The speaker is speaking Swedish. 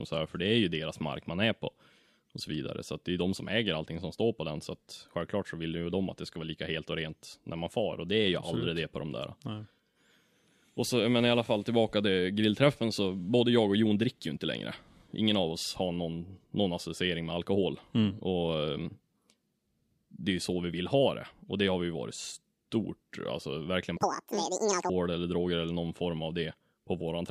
så här, för det är ju deras mark man är på. Och så vidare, så att det är de som äger allting som står på den, så att självklart så vill ju de att det ska vara lika helt och rent när man far, och det är ju Absolut. aldrig det på de där. Nej. Och så, men i alla fall tillbaka till grillträffen så både jag och Jon dricker ju inte längre. Ingen av oss har någon, någon associering med alkohol. Mm. Och ehm, det är ju så vi vill ha det. Och det har vi varit stort, alltså verkligen på att mm. det, det, är ingen alkohol eller droger eller någon form av det på våran